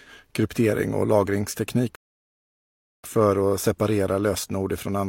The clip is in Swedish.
kryptering och lagringsteknik för att separera lösenord från